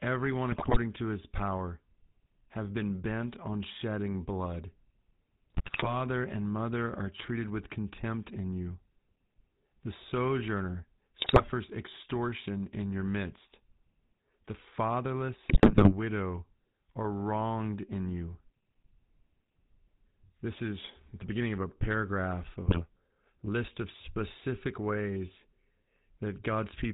everyone according to his power, have been bent on shedding blood. Father and mother are treated with contempt in you. The sojourner suffers extortion in your midst. The fatherless and the widow are wronged in you. This is the beginning of a paragraph of a list of specific ways that God's